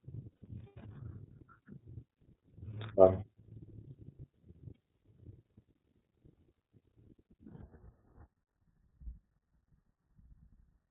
claro.